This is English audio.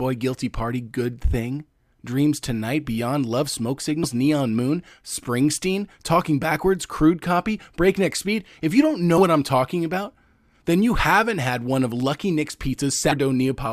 Guilty Party, Good Thing, Dreams Tonight, Beyond Love, Smoke Signals, Neon Moon, Springsteen, Talking Backwards, Crude Copy, Breakneck Speed. If you don't know what I'm talking about, then you haven't had one of Lucky Nick's Pizza's sourdough Neapolitan